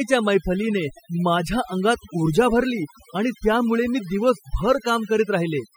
मैफलीने माझ्या अंगात ऊर्जा भरली आणि त्यामुळे मी दिवसभर काम करत राहिले.